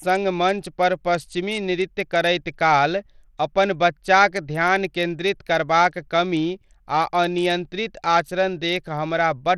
संग मञ्च पर पश्चिमी नृत्य करैत काल अपन बच्चाक ध्यान केन्द्रित करबाक कमी आ अनियंत्रित आचरण देखि हमरा